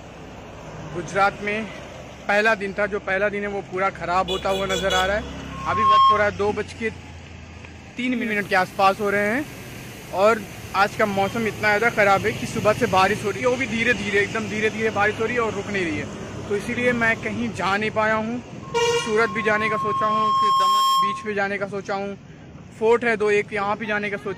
गुजरात में पहला दिन था जो पहला दिन है वो पूरा ख़राब होता हुआ नज़र आ रहा है अभी वक्त हो रहा है दो बज के तीन मिनट के आसपास हो रहे हैं और आज का मौसम इतना ज़्यादा ख़राब है कि सुबह से बारिश हो रही थी वो भी धीरे धीरे एकदम धीरे धीरे बारिश हो रही है और रुक नहीं रही है तो इसीलिए मैं कहीं जा नहीं पाया हूँ सूरत भी जाने का सोचा हूँ फिर दमन बीच पर जाने का सोचा हूँ फोर्ट है दो एक यहाँ भी जाने का सोचा